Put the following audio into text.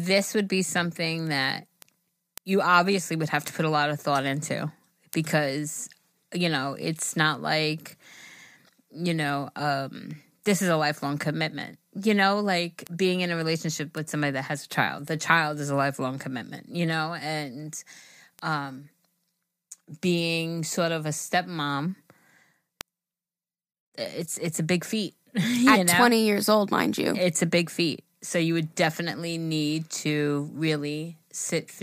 this would be something that you obviously would have to put a lot of thought into because you know it's not like you know um, this is a lifelong commitment you know like being in a relationship with somebody that has a child the child is a lifelong commitment you know and um, being sort of a stepmom it's it's a big feat at know? 20 years old mind you it's a big feat so you would definitely need to really sit